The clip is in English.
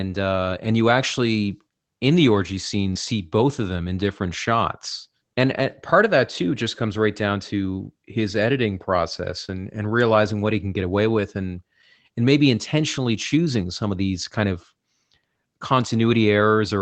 uh, and you actually in the orgy scene see both of them in different shots, and uh, part of that too just comes right down to his editing process and and realizing what he can get away with and and maybe intentionally choosing some of these kind of continuity errors or